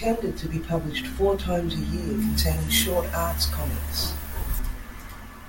intended to be published four times a year, containing short arts comics.